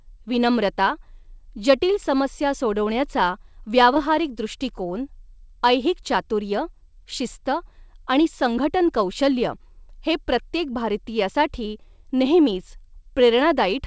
विनम्रता, जटिल समस्या सोडवण्याचा व्यावहारिक दृष्टीकोन, ऐहिक चातुर्य, शिस्त आणि संघटन कौशल्य हे प्रत्येक भारतीयासाठी नेहमीच प्रेरणादायी